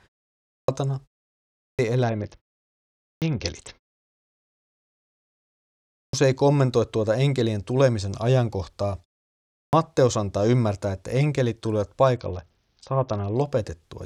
saatana, villieläimet enkelit. Markus ei kommentoi tuota enkelien tulemisen ajankohtaa, Matteus antaa ymmärtää, että enkelit tulevat paikalle saatanan lopetettua